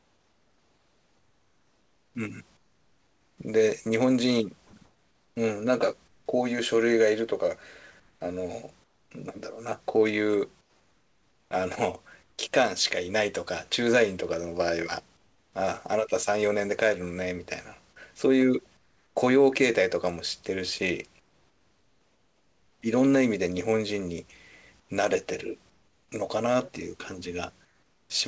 うん。で、日本人、うん、なんか、こういう書類がいるとか、あの、なんだろうな、こういう、あの、期間しかいないとか、駐在員とかの場合は、あ、あなた3、4年で帰るのね、みたいな。そういう雇用形態とかも知ってるし、いろんな意味で日本人に慣れてるのかなっていう感じがし